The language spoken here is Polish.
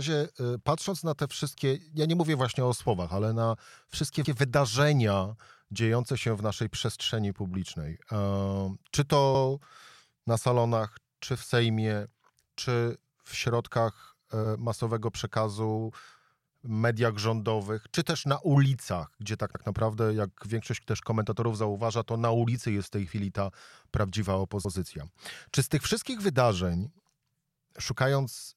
razie, y, patrząc na te wszystkie, ja nie mówię właśnie o słowach, ale na wszystkie wydarzenia dziejące się w naszej przestrzeni publicznej, e, czy to na salonach, czy w Sejmie, czy w środkach e, masowego przekazu, mediach rządowych, czy też na ulicach, gdzie tak naprawdę, jak większość też komentatorów zauważa, to na ulicy jest w tej chwili ta prawdziwa opozycja. Czy z tych wszystkich wydarzeń szukając